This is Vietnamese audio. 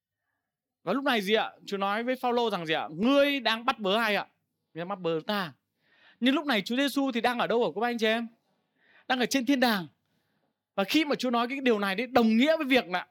Và lúc này gì ạ? Chúa nói với Phaolô rằng gì ạ? Ngươi đang bắt bớ ai ạ? Ngươi bắt bớ ta. Nhưng lúc này Chúa Giêsu thì đang ở đâu ở các anh chị em? Đang ở trên thiên đàng. Và khi mà Chúa nói cái điều này đấy đồng nghĩa với việc là